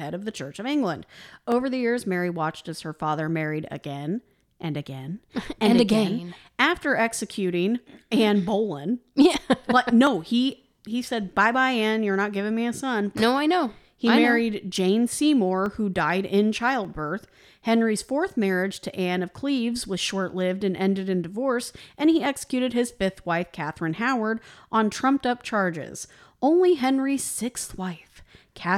head of the Church of England. Over the years, Mary watched as her father married again and again and, and again. again. after executing Anne Boleyn. Yeah. like, no, he he said, Bye bye, Anne, you're not giving me a son. No, I know. He I married know. Jane Seymour, who died in childbirth. Henry's fourth marriage to Anne of Cleves was short lived and ended in divorce, and he executed his fifth wife, Catherine Howard, on trumped up charges. Only Henry's sixth wife,